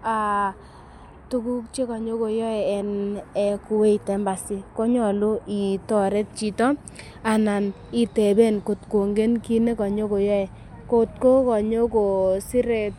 tuguk che konyokoyae en Kuwait Embassy konyolu itoret chito anan iteben kot kongen kiit ne konyokoyoe. Kot ko konyokosire